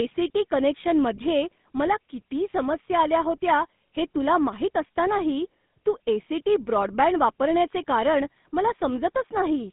ACT. कनेक्शनमध्ये मला किती समस्या आल्या होत्या हे तुला माहीत असतानाही तू ए.सी.टी. ब्रॉडबँड वापरण्याचे कारण मला समजतच नाही.